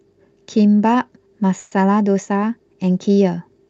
Kimbap Masala Dosa and Kheer